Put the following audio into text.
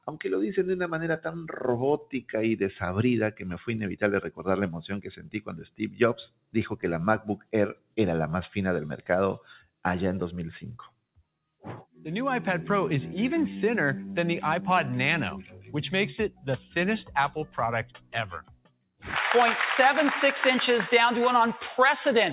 Aunque lo dicen de una manera tan robótica y desabrida que me fue inevitable recordar la emoción que sentí cuando Steve Jobs dijo que la MacBook Air era la más fina del mercado allá en 2005. The new iPad Pro is even thinner than the iPod Nano, which makes it the thinnest Apple product ever. 0.76 inches down to an unprecedented